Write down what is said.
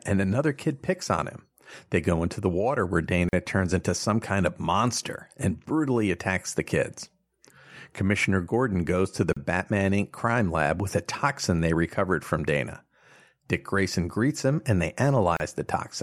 and another kid picks on him. They go into the water where Dana turns into some kind of monster and brutally attacks the kids. Commissioner Gordon goes to the Batman Inc. crime lab with a toxin they recovered from Dana. Dick Grayson greets him and they analyze the toxin.